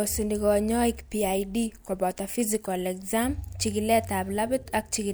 kanyoik PID koboto physical exam, chikilet ab labit ak